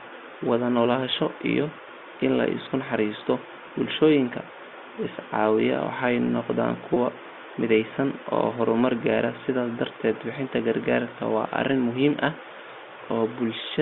wada noolaansho iyo in la isu naxariisto. Bulshooyinka iscaawiya waxay noqdaan kuwo mideysan oo horumar gaara. Sidaas darteed, bixinta gargaarka waa arrin muhiim ah oo bulshada